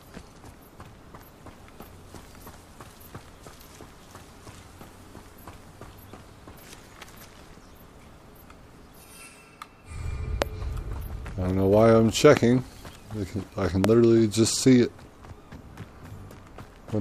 I don't know why I'm checking. I can, I can literally just see it.